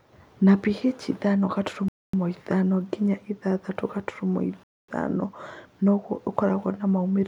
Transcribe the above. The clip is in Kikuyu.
Na pH ya ithano gaturumo ithano nginya ithathatũ gaturumo ithano nĩguo ũkorũo na moimĩrĩro